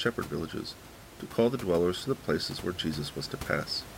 shepherd villages to call the dwellers to the places where Jesus was to pass.